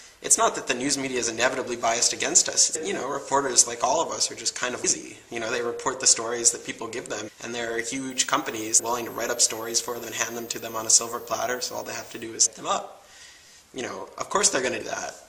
it's not that the news media is inevitably biased against us. It's that, you know, reporters like all of us are just kind of lazy. You know, they report the stories that people give them, and there are huge companies willing to write up stories for them and hand them to them on a silver platter, so all they have to do is type them up. You know, of course they're going to that.